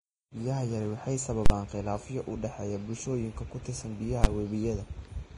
Biyaha yari waxay sababaan khilaafyo u dhexeeya bulshooyinka ku tiirsan biyaha webiyada.